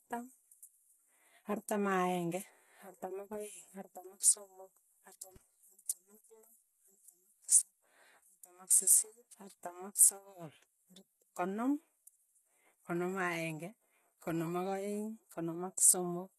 artam, artam akeng'e, artam ak aeng', artam ak somok, artam, artam ak loo, artam ak tisap, artam ak sisiit, artam ak sogol. art konom, konom akeng'e, konom ak aeng', konom ak somok, konom ak ang'wan.